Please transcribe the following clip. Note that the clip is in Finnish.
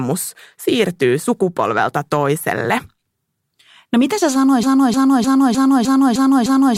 siirtyy sukupolvelta toiselle. No mitä sä sanoisit,